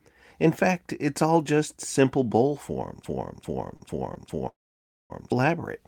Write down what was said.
In fact, it's all just simple bowl forms. elaborate.